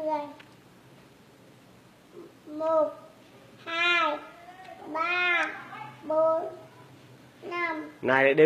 3 4 5 Này đếm